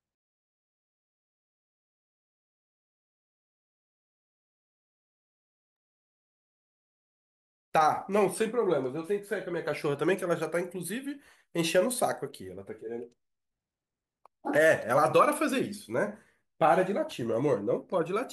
Tá, não, sem problemas. Eu tenho que sair com a minha cachorra também, que ela já tá, inclusive, enchendo o saco aqui. Ela tá querendo. É, ela adora fazer isso, né? Para de latir, meu amor. Não pode latir.